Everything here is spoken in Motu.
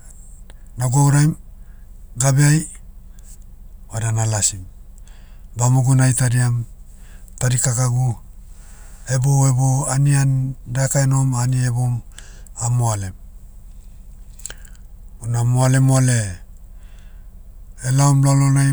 nagouraim, gabeai, vada nalasim. Bamogu naitadiam, tadikakagu, hebou hebou anian, daka enohom ani heboum, amoalem. Una moale moale, elaom lalonai